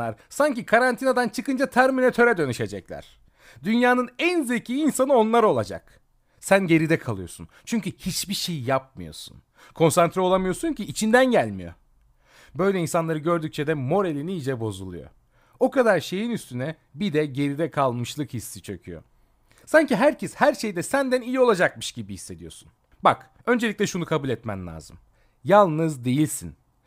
sanki karantinadan çıkınca terminatöre dönüşecekler. Dünyanın en zeki insanı onlar olacak. Sen geride kalıyorsun. Çünkü hiçbir şey yapmıyorsun. Konsantre olamıyorsun ki içinden gelmiyor. Böyle insanları gördükçe de moralin iyice bozuluyor. O kadar şeyin üstüne bir de geride kalmışlık hissi çöküyor. Sanki herkes her şeyde senden iyi olacakmış gibi hissediyorsun. Bak, öncelikle şunu kabul etmen lazım. Yalnız değilsin.